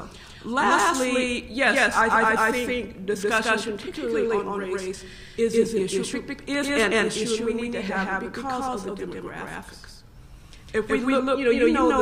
Lastly, yes, I, I think discussion, particularly on race, is an issue, is an issue, and we need to have it because of the demographics. If we look, you know, you know